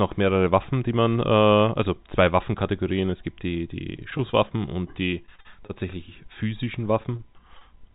noch mehrere Waffen, die man, äh, also zwei Waffenkategorien. Es gibt die, die Schusswaffen und die tatsächlich physischen Waffen,